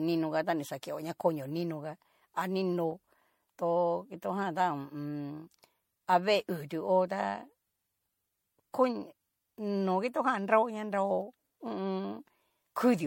nino ka ta ni xakeo n konio nino ká anino tó. kito jan ta ho o on. a vee uu tu ho tá. ko ni no kito jan nrao ña nrao hu u un. kudio